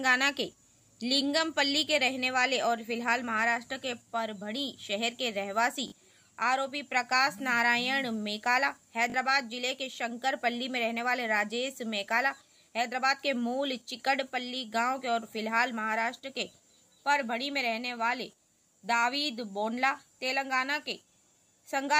तेलंगाना के लिंगमपल्ली के रहने वाले और फिलहाल महाराष्ट्र के परभणी शहर के रहवासी आरोपी प्रकाश नारायण मेकाला हैदराबाद जिले के शंकरपल्ली में रहने वाले राजेश मेकाला हैदराबाद के मूल चिकड़पल्ली गांव के और फिलहाल महाराष्ट्र के परभणी में रहने वाले दावीद बोंडला तेलंगाना के